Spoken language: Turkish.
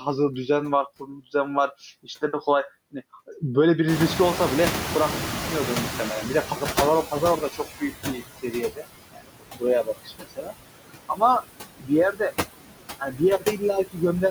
hazır düzen var, kurulu düzen var, işleri kolay. Hani böyle bir riski olsa bile bırakıp gitmiyordur muhtemelen. Bir de pazar, pazar, pazar orada çok büyük bir seviyede. Yani bu- buraya bakış mesela. Ama bir yerde yani bir yerde illaki göndermesi